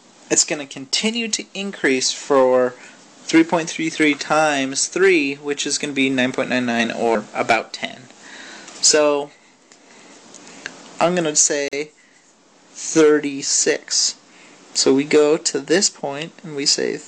it's going to continue to increase for 3.33 times 3, which is going to be 9.99 or about 10. So I'm going to say 36. So we go to this point and we say